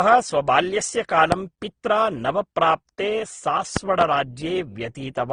स्वबाल्यस्य कालं पित्रा नवप्राप्ते सास्वडराज्ये व्यतीतवान्।